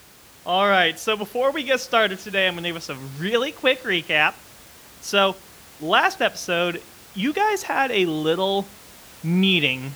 All right. So before we get started today, I'm going to give us a really quick recap. So last episode, you guys had a little meeting